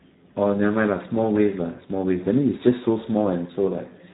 or never mind lah small ways lah small ways that mean it's just so small like